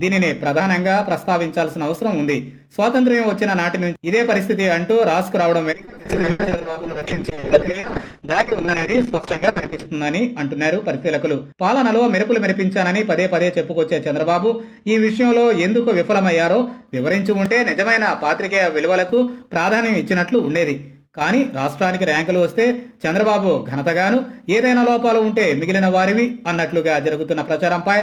దీనిని ప్రధానంగా ప్రస్తావించాల్సిన అవసరం ఉంది స్వాతంత్ర్యం వచ్చిన నాటి నుంచి ఇదే పరిస్థితి అంటూ రాసుకు రావడం వెనుక ఖచ్చితంగా చంద్రబాబును రక్షించే ప్రక్రియ దాగి ఉందనేది స్పష్టంగా కనిపిస్తుందని అంటున్నారు పరిశీలకులు పాలనలో మెరుపులు మెరిపించానని పదే పదే చెప్పుకొచ్చే చంద్రబాబు ఈ విషయంలో ఎందుకు విఫలమయ్యారో వివరించి ఉంటే నిజమైన పాత్రికేయ విలువలకు ప్రాధాన్యం ఇచ్చినట్లు ఉండేది కానీ రాష్ట్రానికి ర్యాంకులు వస్తే చంద్రబాబు ఘనతగాను ఏదైనా లోపాలు ఉంటే మిగిలిన వారివి అన్నట్లుగా జరుగుతున్న ప్రచారంపై